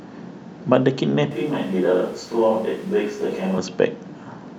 but the kidnapping might be the straw that breaks the camel's back